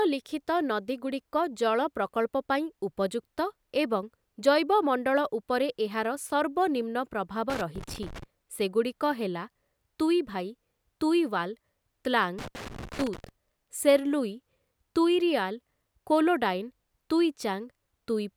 ନିମ୍ନଲିଖିତ ନଦୀଗୁଡ଼ିକ ଜଳ ପ୍ରକଳ୍ପ ପାଇଁ ଉପଯୁକ୍ତ ଏବଂ ଜୈବମଣ୍ଡଳ ଉପରେ ଏହାର ସର୍ବନିମ୍ନ ପ୍ରଭାବ ରହିଛି ସେଗୁଡ଼ିକ ହେଲା ତୁଇଭାଇ, ତୁଇୱାଲ, ତ୍ଲାଙ୍ଗ୍‌, ତୁତ୍‌, ସେର୍ଲୁଇ, ତୁଇରିଆଲ, କୋଲୋଡାଇନ୍‌, ତୁଇଚାଙ୍ଗ୍‌, ତୁଇପୁଇ,